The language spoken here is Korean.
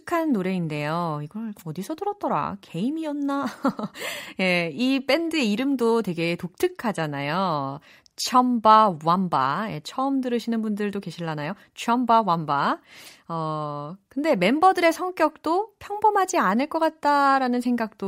노래인데요. 이걸 어디서 들었더라? 게임이었나? 예, 이 밴드의 이름도 되게 독특하잖아요. 첨바 완바. 예, 처음 들으시는 분들도 계실라나요? 첨바 완바. 어, 근데 멤버들의 성격도 평범하지 않을 것 같다라는 생각도